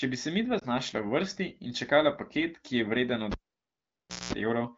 Če bi se midva znašla v vrsti in čakala paket, ki je vreden od evrov,